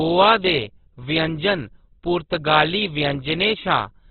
गोवा दे व्यंजन पुर्तगाली व्यंजनें शा